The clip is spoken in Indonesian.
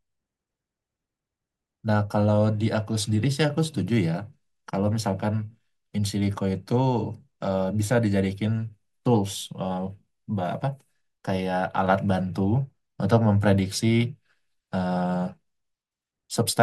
Nah, kalau di aku sendiri sih aku setuju ya. Kalau misalkan in silico itu eh, bisa dijadikan tools eh, ba- apa kayak alat bantu untuk memprediksi eh, substans